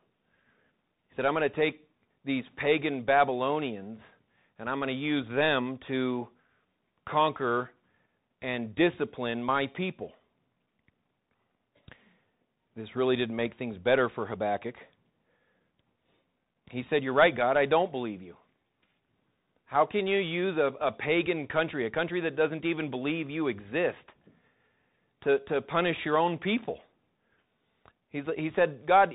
He said, I'm going to take these pagan Babylonians and I'm going to use them to conquer and discipline my people. This really didn't make things better for Habakkuk. He said, You're right, God, I don't believe you. How can you use a, a pagan country, a country that doesn't even believe you exist, to, to punish your own people? He's, he said, God,